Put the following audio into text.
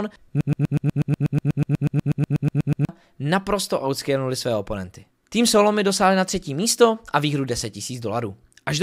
naprosto outscanuli své oponenty. Tým Solomy dosáhli na třetí místo a výhru 10 000 dolarů. Až do